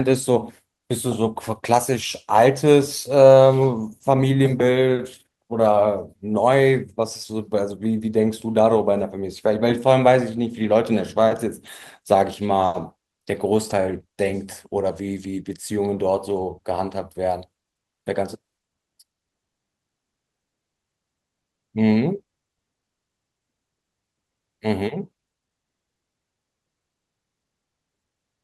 ist so, bist du so k- klassisch altes ähm, Familienbild oder neu? Was ist so, also wie, wie denkst du darüber in der Familie? Ich, weil weil vor allem weiß ich nicht, wie die Leute in der Schweiz jetzt, sage ich mal, der Großteil denkt oder wie, wie Beziehungen dort so gehandhabt werden. Der ganze, mhm, mhm,